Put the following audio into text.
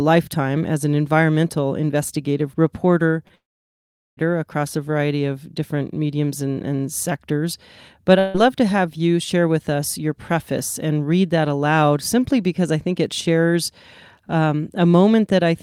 lifetime, as an environmental investigative reporter writer across a variety of different mediums and, and sectors. But love to have you share with us your preface and read that aloud simply because I think it shares. Um, a moment that I